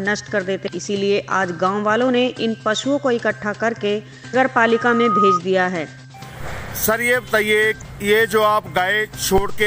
नष्ट कर देते इसीलिए आज गांव वालों ने इन पशुओं को इकट्ठा करके नगर पालिका में भेज दिया है सर ये बताइए ये जो आप गाय छोड़ के